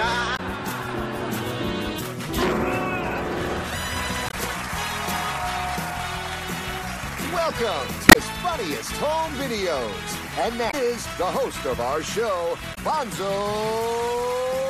Welcome funniest home videos. And now, is, the host of our show, Alfonso